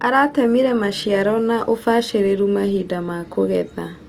Aratemire maciaro na ũbacĩrĩru mahinda ma kũgetha.